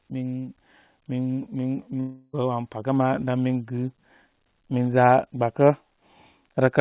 min, min. min, bə' wan paga ma dan min gɨ minza gbakə. Rə